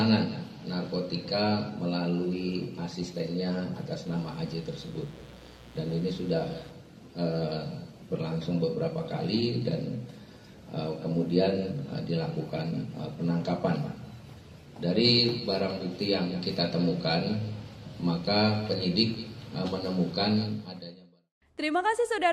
pemesanan narkotika melalui asistennya atas nama AJ tersebut. Dan ini sudah eh, berlangsung beberapa kali dan eh, kemudian eh, dilakukan eh, penangkapan. Dari barang bukti yang kita temukan maka penyidik eh, menemukan adanya. Terima kasih sudah